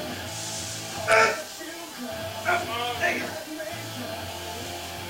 Nigga.